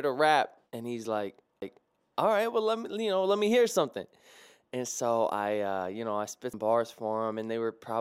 to rap, and he's like all right, well let me you know let me hear something. And so I, uh, you know, I spit some bars for him, and they were probably